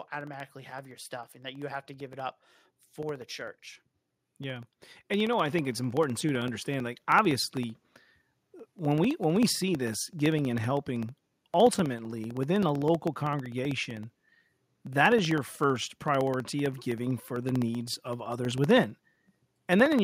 automatically have your stuff and that you have to give it up for the church. Yeah. And you know, I think it's important too to understand like obviously when we when we see this giving and helping ultimately within a local congregation that is your first priority of giving for the needs of others within. And then in